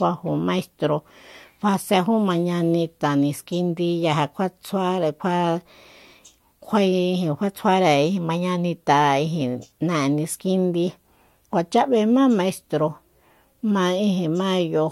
fajo maistro kjua sejó mañanita niskindiya ja kua tsjuare kjua kjuae ijin kjua tsjuare mañanita'e ná'e niskindi kuachá b'emá maistro ma- mayo